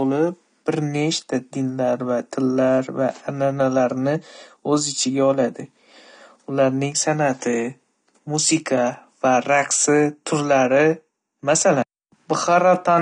bo'lib, bir nechta dinlar, tillar va an'analarni o'z ichiga oladi. Ularning san'ati, musiqa va raqs turlari, masalan, Bharatanatyam